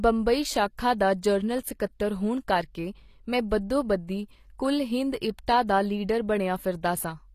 ਬੰਬਈ-ਸ਼ਾਖਾ ਦਾ ਜਨਰਲ ਸਕੱਤਰ ਹੋਣ ਕਰਕੇ ਮੈਂ ਬਦੋਬਦੀ ਕੁਲ-ਹਿੰਦ ਇਪਟਾ ਦਾ ਲੀਡਰ ਬਣਿਆਂ ਫਿਰਦਾ ਸਾਂ.